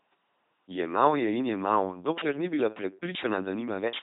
Jemal je in jemal, dokler ni bila prepričana, da nima več